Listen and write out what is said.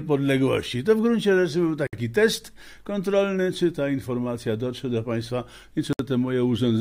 niepodległości. To w gruncie rzeczy był taki test kontrolny, czy ta informacja dotrze do Państwa i czy to moje urządzenie